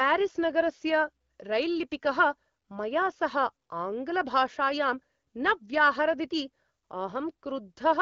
प्यारिस्-नगरस्य रैल्लिपिकः मया सह आङ्ग्लभाषायां न व्याहरदिति अहं क्रुद्धः